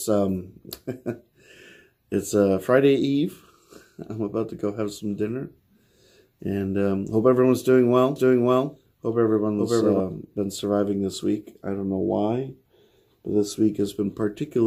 um, it's uh, Friday Eve. I'm about to go have some dinner, and um, hope everyone's doing well. Hope everyone's has um, been surviving this week. I don't know why, but this week has been particularly